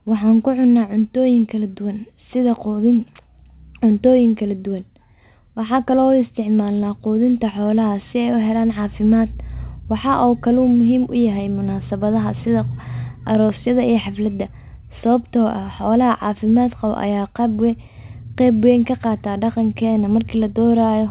waxan ku cuna cuntoyin kala duban, sida qudunta cuntoyin kala duban, waxakale on u isticmaalna qudunta xolaha si ay uhelan caafimad ,waxakale uu muhiim u yahay munasabadaha sida arosyada ee xafladaha sababto ah xolaha caafimadka qabo aya qeb weyn kaqaata dhaqankeena markii laduraayo